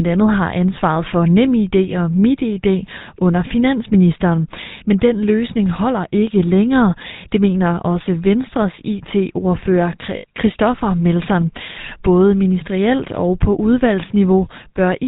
andet har ansvaret for NemID og MitID, under finansministeren. Men den løsning holder ikke længere. Det mener også Venstres IT-ordfører Christoffer Melsen. Både ministerielt og på udvalgsniveau bør